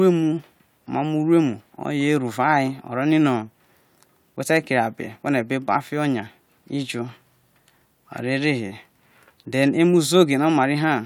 emamo ure̱mu eru eva aye, wete kerio be ino we be ba fio ya ijo aro eve he then emo izoge na omari ha